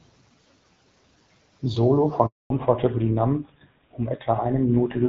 Solo von Comfortably Numb um etwa eine Minute